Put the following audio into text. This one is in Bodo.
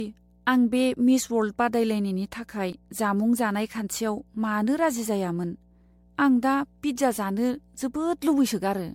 आं बे मिस वर्ल्ड बादायलायनायनि थाखाय जामुं जानाय खान्थियाव मानो राजि जायामोन। आं दा पिज्जा जानो जोबोद लुबैसोगारो।